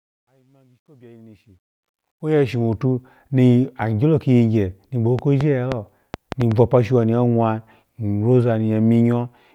ayi mani gishi ko biy, neneshi, oya shomotu ni ami gyo kiyigye ni gboko kojije ya yalo ni vapashi wa, wamwen inroza ni ya minyo